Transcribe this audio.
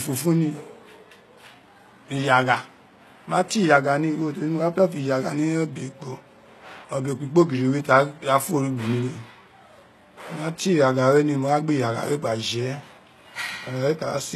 ifunfin ni, iyagha ma te iyagha mi, mo lo fọ fọ lyagha ni obesekpo obe-ekpo ikpogini ibe ta fo orugbo ni wó mà te iyagha we ni wo ma gba iya gha we gba je ara we ka a